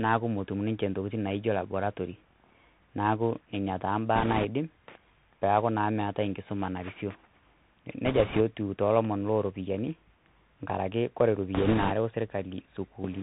neaku metum ninche intokitin naijo laboratory. Neaku neina naa imbaa naidim peaku naa meatai enkisuma nairisiou. Neija sii etiu too ilomon loo iropiani, enkaraki ore iropiani naareu sirkali isukuulini,